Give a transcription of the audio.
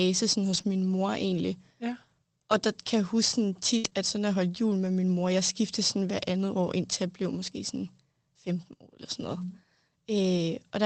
base sådan hos min mor egentlig. Ja. Og der kan jeg huske sådan tit, at sådan, når jeg holdt jul med min mor, jeg skiftede sådan hver andet år, indtil jeg blev måske sådan 15 år eller sådan noget. Mm. Øh, og der